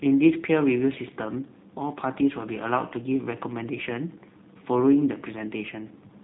in this peer review system all parties will be allowed to give recommendation following the presentation